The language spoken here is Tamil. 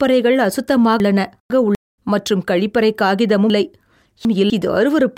கழிப்பறைகள் அசுத்தமாக உள்ளன மற்றும் கழிப்பறை காகிதமூம் இல்லை, இது அருவறுப்பானது.